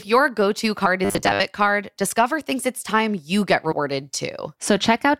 your go to card is a debit card, Discover thinks it's time you get rewarded too. So check out